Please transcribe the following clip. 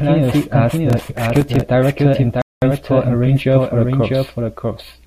Clancy continues as the Executive Director and principal arranger for the chorus.